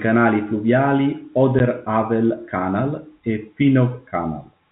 canali fluviali Oder-Havel-Kanal e Finow-Kanal.